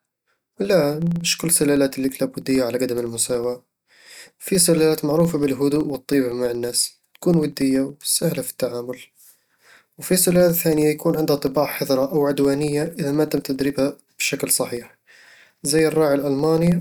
لا، مش كل سلالات الكلاب ودية على قدم المساواة في سلالات معروفة بالهدوء والطيبة مع الناس، تكون ودية وسهلة في التعامل وفي سلالات ثانية تكون عندها طباع حذرة أو عدوانية إذا ما تم تدريبها بالشكل الصحيح، زي الراعي الألماني